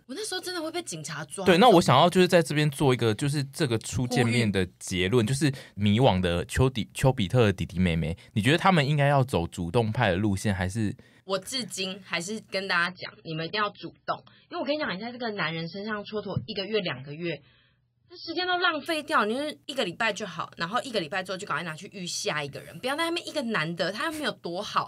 我那时候真的会被警察抓。对，那我想要就是在这边做一个，就是这个初见面的结论，就是迷惘的丘比丘比特的弟弟妹妹，你觉得他们应该要走主动派的路线，还是？我至今还是跟大家讲，你们一定要主动，因为我跟你讲，你在这个男人身上蹉跎一个月、两个月，那时间都浪费掉，你是一个礼拜就好，然后一个礼拜之后就赶快拿去遇下一个人，不要在那边一个男的他又没有多好